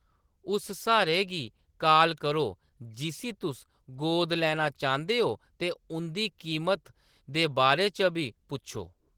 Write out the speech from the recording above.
उस स्हारे गी कॉल करो जिस्सी तुस गोद लैना चांह्‌‌‌दे हो ते उंʼदी कीमत दे बारे च बी पुच्छो।